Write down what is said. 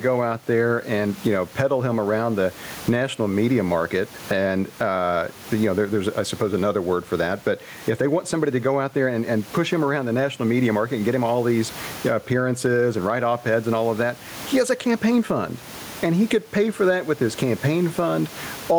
go out there and you know peddle him around the national media market and uh, you know there, there's i suppose another word for that but if they want somebody to go out there and, and push him around the national media market and get him all these appearances and write op-eds and all of that he has a campaign fund and he could pay for that with his campaign fund